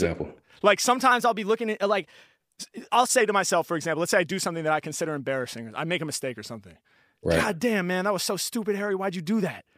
example. Like sometimes I'll be looking at like I'll say to myself, for example, let's say I do something that I consider embarrassing. I make a mistake or something. Right. God damn, man, that was so stupid, Harry. Why'd you do that?